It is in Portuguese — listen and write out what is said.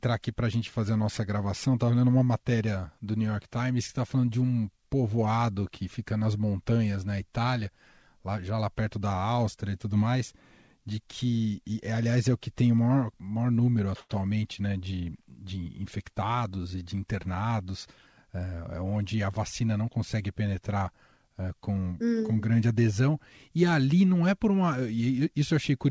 entrar aqui para a gente fazer a nossa gravação, estava lendo uma matéria do New York Times que está falando de um povoado que fica nas montanhas na né, Itália, lá, já lá perto da Áustria e tudo mais de que, e, é, aliás, é o que tem o maior, maior número atualmente né, de, de infectados e de internados. É, é, onde a vacina não consegue penetrar é, com, hum. com grande adesão. E ali não é por uma. Isso eu achei